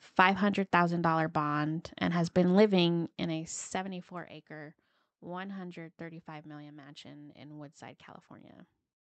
$500,000 bond and has been living in a 74 acre, 135 million mansion in Woodside, California.